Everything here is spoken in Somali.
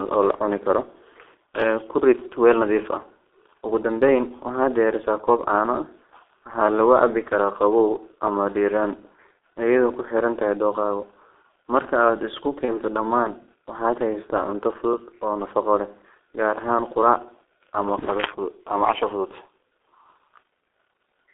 la cuno. Ku rid weel nadiif ah. Ugu dambeyn, waxaad diyaarsataa koob caano ah waxaa lagu cabbi karaa qabow ama diirran, iyadoo ku xiran dookhaaga. Marka aad isku keento dhammaan, waxaad haysataa cunto fudud oo nafaqo leh, gaar ahaan quraac ama casho fudud.